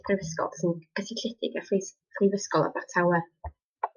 brifysgol sy'n gysylltiedig â Phrifysgol Abertawe.